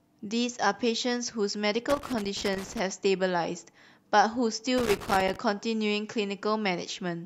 these are patients whose medical conditions has stabilised but who still require continuing clinical management